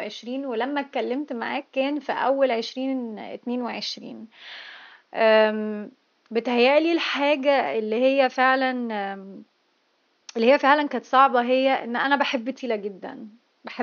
وعشرين ولما اتكلمت معاك كان في أول عشرين اتنين وعشرين بتهيألي الحاجة اللي هي فعلا اللي هي فعلا كانت صعبة هي إن أنا بحب تيلا جدا